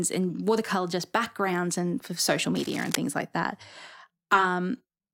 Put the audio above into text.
and watercolor just backgrounds and for social media and things like that. Um,